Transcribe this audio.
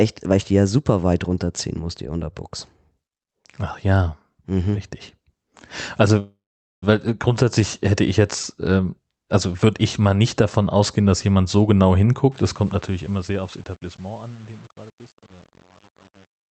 echt, weil ich die ja super weit runterziehen muss, die Underbooks. Ach ja, mhm. richtig. Also weil, äh, grundsätzlich hätte ich jetzt, ähm, also würde ich mal nicht davon ausgehen, dass jemand so genau hinguckt. Das kommt natürlich immer sehr aufs Etablissement an, in dem du gerade bist, aber normalerweise